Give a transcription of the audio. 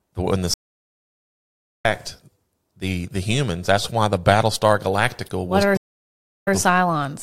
when the attacked the the humans, that's why the Battlestar Galactica. What are the, Cylons?